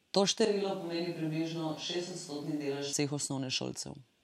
To število pomeni približno šestodstotni delež vseh osnovnošolcev.